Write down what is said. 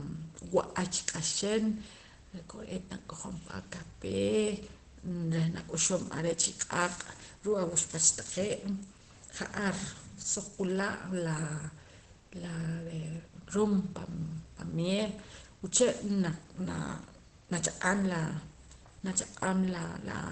wa'ak q'axin kore'eet nakojom pa akapee reh nak'uxum are' chii q'aaq' ruu' awuxpach taqee' ja'ar suq wila' laa la reh rum paa pam mieel wuche' na naa chaq'aam la na chaq'aam la